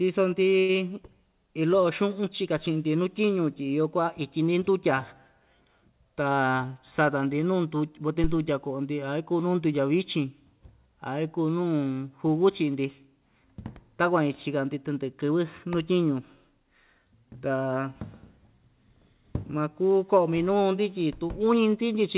ndiso‑ndi iin loꞌo xuꞌun chika chiꞌi‑ndi nuu tyiñu tyi iyo kuaꞌa ityi‑ndi ndutya ta sata‑ndi nuu ndu bote ndutya koꞌo‑ndi a ikuu nuu ndutya vichin a ikuu nuu jugu chiꞌi‑ndi takuan‑ñi chika‑ndi tandɨꞌɨ kɨvɨ nuu tyiñu ta makuu koꞌo minuu‑ndi tyi tu uñi‑ndi ndyachika